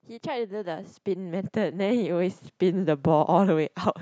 he tried to do the spin method then he always spin the ball all the way out